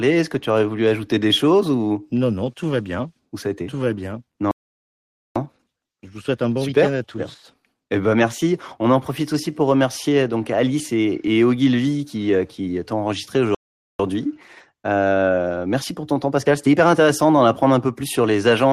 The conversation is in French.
Est-ce que tu aurais voulu ajouter des choses ou Non, non, tout va bien. Où ça a été Tout va bien. Non Je vous souhaite un bon week-end à tous. Eh ben merci. On en profite aussi pour remercier donc Alice et, et Ogilvy qui, euh, t'ont enregistré aujourd'hui. Euh, merci pour ton temps, Pascal. C'était hyper intéressant d'en apprendre un peu plus sur les agences et sur